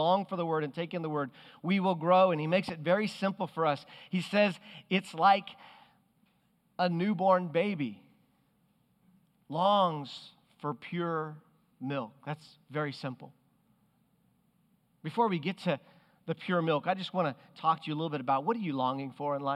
long for the Word and take in the Word, we will grow. And He makes it very simple for us. He says it's like a newborn baby longs for pure milk. That's very simple. Before we get to the pure milk, I just want to talk to you a little bit about what are you longing for in life